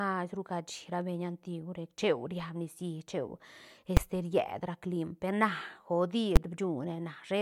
mas ru cashi ra beñ antigu rec cheu riab nicií cheu este ried ra clim per na go did bshune na